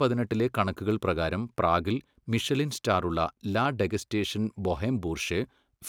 പതിനെട്ടിലെ കണക്കുകൾ പ്രകാരം പ്രാഗിൽ മിഷെലിൻ സ്റ്റാറുള്ള ലാ ഡെഗസ്റ്റേഷൻ ബൊഹേം ബൂർഷ്വ,